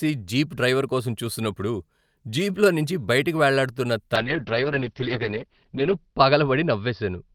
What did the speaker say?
Jeep driver కోసం చూస్తున్నప్పుడు, జీప్లోంచి బయటకు వేళ్ళాడుతున్నతనే డ్రైవర్ అని తెలియగానే నేను పగలబడి నవ్వేసాను.